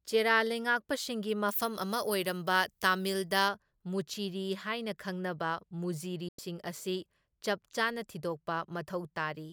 ꯆꯦꯔꯥ ꯂꯩꯉꯥꯛꯄꯁꯤꯡꯒꯤ ꯃꯐꯝ ꯑꯃ ꯑꯣꯏꯔꯝꯕ ꯇꯥꯃꯤꯜꯗ ꯃꯨꯆꯤꯔꯤ ꯍꯥꯏꯅ ꯈꯪꯅꯕ ꯃꯨꯖꯤꯔꯤꯁꯤꯡ ꯑꯁꯤ ꯆꯞꯆꯥꯅ ꯊꯤꯗꯣꯛꯄ ꯃꯊꯧ ꯇꯥꯔꯤ꯫